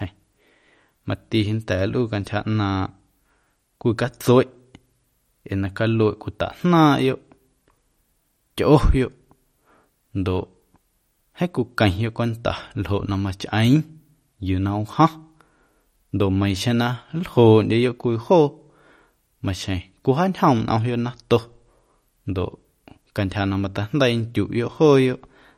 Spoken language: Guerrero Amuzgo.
xjeⁿ mati nnda̱a̱ nlꞌuu cantyja ꞌnaaⁿꞌ cwii catsueꞌ ee na calueꞌ cwitajnaaⁿꞌyoꞌ tyꞌoyoꞌ ndoꞌ jeeⁿ cwiqueⁿyoꞌ cwenta ljoꞌ na machꞌeeⁿ yuu na wjaⁿ ndoꞌ meiiⁿ xjeⁿ na nljooꞌndyeyoꞌ cwii joo maxjeⁿ cwijaañjoomꞌ nꞌomyoꞌ nato ndoꞌ cantyja na mateijndeii ndyuꞌyoꞌ jooyoꞌ